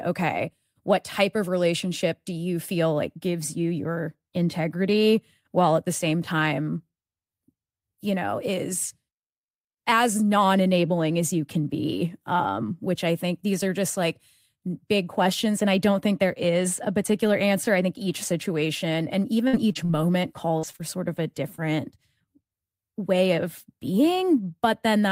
okay, what type of relationship do you feel like gives you your integrity while at the same time you know is as non-enabling as you can be um which i think these are just like big questions and i don't think there is a particular answer i think each situation and even each moment calls for sort of a different way of being but then that